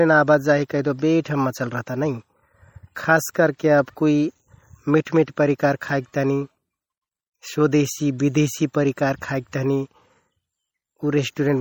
आबाजाहि कैहदेउ बेढम मचल रहता नै । खास करके अब कुइ मिठ मिठ परिकार खाइक तहनि, स्वदेशी विदेशी परिकार खाइक तहनि उ रेष्‍टुरेन्टमे